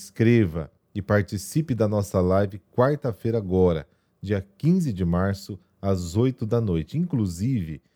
inscreva e participe da nossa live quarta-feira agora, dia 15 de março, às 8 da noite. Inclusive,